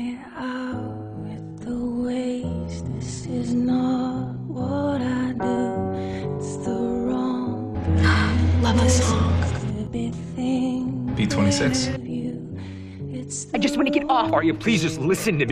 is not what I do. It's the wrong. love this song. B26. I just want to get off. Are you please just listen to me?